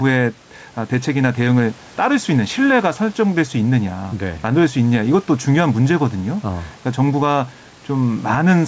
정부의 아, 대책이나 대응을 따를 수 있는 신뢰가 설정될 수 있느냐, 네. 만들 수 있냐 느 이것도 중요한 문제거든요. 어. 그러니까 정부가 좀 많은